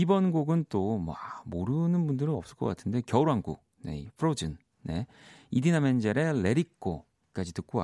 이번 곡은 또 뭐, 아, 모르는 분들은 없을 것 같은데 겨울왕국, 네, 프로즌, 네, 이디나 멘젤의 레리코까지 듣고